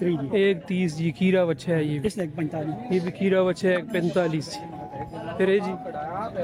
एक तीस जी कीरा बच्चा है ये भी ये भी कीरा बच्चा है एक पैंतालीस जी फिर जी